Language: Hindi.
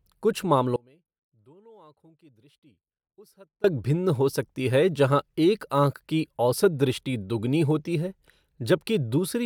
कुछ मामलों तक भिन्न हो सकती है जहाँ एक आँख की औसत दृष्टि दोगुनी होती है जबकि दूसरी